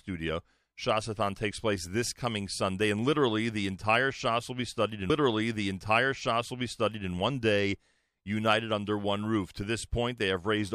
studio. Shasathon takes place this coming Sunday, and literally the entire Shas will be studied in one day, united under one roof. To this point, they have raised